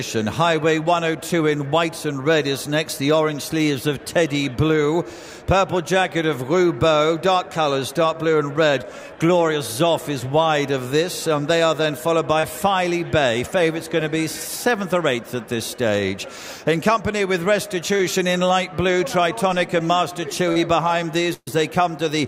Highway 102 in white and red is next. The orange sleeves of Teddy Blue. Purple jacket of Rubaud. Dark colours, dark blue and red. Glorious Zoff is wide of this. and they are then followed by Filey Bay. Favourites going to be seventh or eighth at this stage. In company with Restitution in light blue, Tritonic and Master Chewy behind these as they come to the